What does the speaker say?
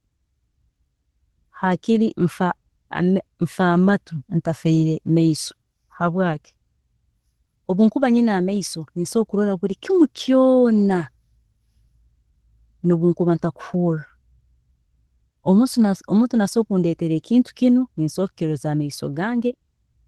﻿Hakiri nfwa nfwa amatu baitu ntafwiire amaiso, habwaaki obu nkuba nyine amaiso, ninsobola kurola buri kimu kyoona nobu nkuba ntakuhuurra, omuntu nasobola kundetera ekintu kinu, nsobola kukiroza amaiso gange.,